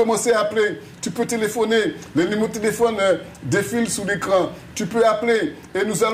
commencer à appeler, tu peux téléphoner. Le numéro de téléphone euh, défile sous l'écran. Tu peux appeler et nous